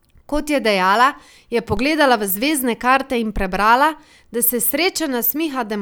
Kot je dejala, je pogledala v zvezdne karte in prebrala, da se sreča nasmiha